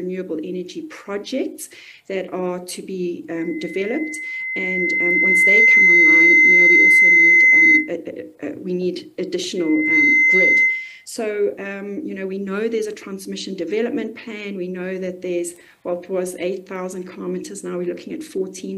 renewable energy projects that are to be um, developed and um, once they come online, you know, we also need um, a, a, a, we need additional um, grid. So um, you know, we know there's a transmission development plan. We know that there's what was 8,000 kilometers. Now we're looking at